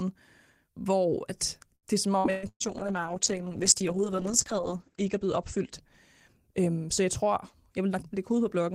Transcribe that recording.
hvor at det er som om, at intentionerne med aftalen, hvis de overhovedet har været nedskrevet, ikke er blevet opfyldt. Øh, så jeg tror, jeg vil nok lægge hovedet på blokken